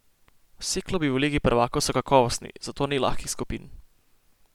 Vsi klubi v ligi prvakov so kakovostni, zato ni lahkih skupin.